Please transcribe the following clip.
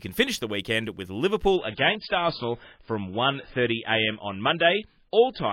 can finish the weekend with Liverpool against Arsenal from 1.30am on Monday all